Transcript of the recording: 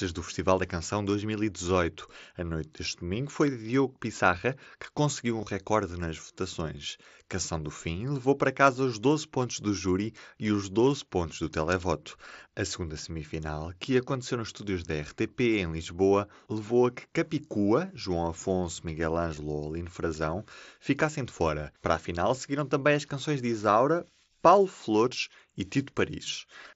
do Festival da Canção 2018. A noite deste domingo foi de Diogo Pissarra, que conseguiu um recorde nas votações. Canção do Fim levou para casa os 12 pontos do júri e os 12 pontos do televoto. A segunda semifinal, que aconteceu nos estúdios da RTP em Lisboa, levou a que Capicua, João Afonso, Miguel Ângelo ou Aline Frazão ficassem de fora. Para a final seguiram também as canções de Isaura, Paulo Flores e Tito Paris.